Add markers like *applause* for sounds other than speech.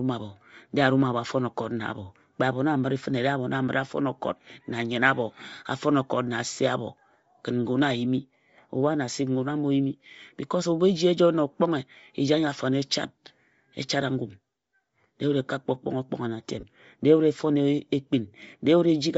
arum abho, dee arum abho a fon okot na abho, kpe abho amire fine dee abhor amire a fon okot na anyen abho. Afon okot na ase abho kin ngun a yimi ebhu ano asik ngun amo yimi *unintelligible* bicos ebhu eji e joe na okonghe eji aji afo ano e chat. E chara ngum. Dee wut e ka kpo kponghe okponghe na atem. Dee wut e fon ekpin dee wut e jigi